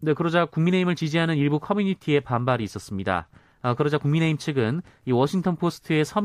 네, 그러자 국민의힘을 지지하는 일부 커뮤니티에 반발이 있었습니다. 아, 그러자 국민의힘 측은 이 워싱턴 포스트의 서면